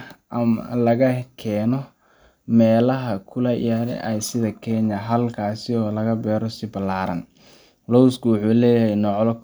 ah ama laga keeno meelaha kulaylaha ah sida Kenya, halkaasoo laga beero si ballaaran. Lowsku wuxuu leeyahay